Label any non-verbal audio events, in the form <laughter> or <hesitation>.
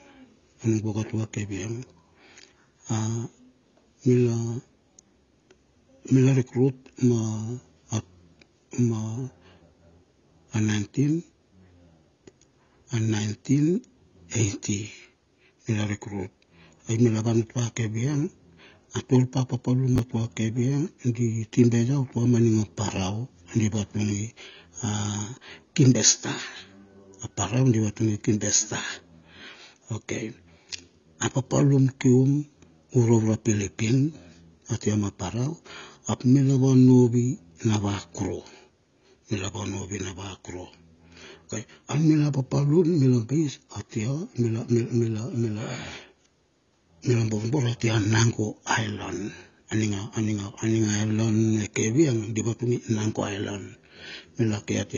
anung wok atua kavieng <hesitation> mila mila rik krut ma ma naintin. naitin eity mila rik krut ai mila van utua kaivieng a tur pa papalum atua kaivieng ia utua ma ning a parau di vatungi a kimbe star, a parau di vatungi a kimbe star. Okay, a papalum kium ura ura pilipin atia ma parau ap mila va novi nava kru mila va novi na kru. Okai anumila papalum mila bais atia mila mila <hesitation> mila borbor atia nango ailan aninga aninga ailan ne kavieng di vatungi nango island mila ke atia